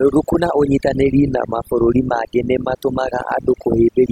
Mogarũrũku ma ũnyitanĩri na mabũrũri mangĩ nĩ matũmaga andũ kũhĩmbĩria